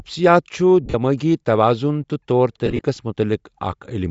نَفسِیات چھُ دؠمٲغی تَوَازُن تہٕ طوٚر طَریٖقَس مُتعلق اَکھٛ عٔلِم۔